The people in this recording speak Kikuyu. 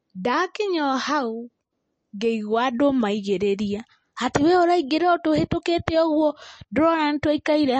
Ndakinya o hau, ngĩigua andũ maigĩrĩria, atĩ wee ũraingĩra ũtũhĩtũkĩte ũguo ndũrona nĩtũikaire